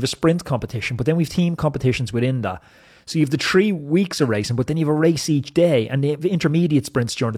a sprint competition, but then we've team competitions within that. So you have the three weeks of racing, but then you have a race each day and the intermediate sprints during the